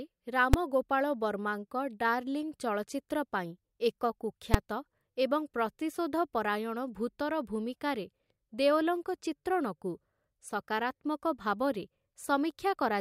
ରାମ ଗୋପାଳ ବର୍ମାଙ୍କ 'ଡାର୍ଲିଂ' ଚଳଚ୍ଚିତ୍ର ପାଇଁ ଏକ କୁଖ୍ୟାତ ଏବଂ ପ୍ରତିଶୋଧପରାୟଣ ଭୂତର ଭୂମିକାରେ ଦେଓଲଙ୍କ ଚିତ୍ରଣକୁ ସକରାତ୍ମକ ଭାବରେ ସମୀକ୍ଷା